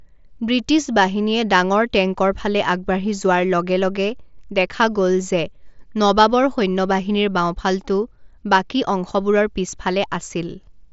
British বাহিনীয়ে ডাঙৰ টেংকৰ ফালে আগবাঢ়ি যোৱাৰ লগে লগে দেখা গ'ল যে নবাবৰ সৈন্যবাহিনীৰ বাওঁফালটো বাকী অংশবোৰৰ পিছফালে আছিল।